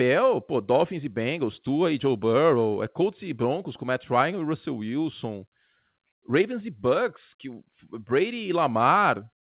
papel, pô, Dolphins e Bengals, Tua e Joe Burrow, é Colts e Broncos com Matt Ryan e Russell Wilson, Ravens e Bucks, que Brady e Lamar,